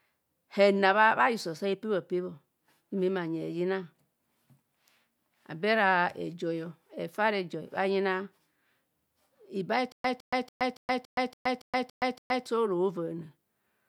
hena bbe bhaiso sa hepibhapebo himeme anyi hoyina abe ara ejoii ọ, efa ara ejo bha yina hiboahithom